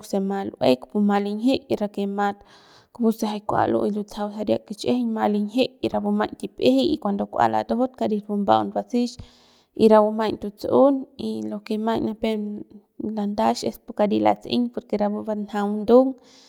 se ma l'ue kupumat linjik y rake mat kupu se jay kua l'uey lutsajau saria kich'ijiñ kupu mat linjik y rapu maiñ tipijiy y cuando kua latojot karit bumba'aung base'eix y rapu maiñ tuts'un y lo que maiñ nipep landach es pu karit lats'eiñ porque rapu banjaung ndung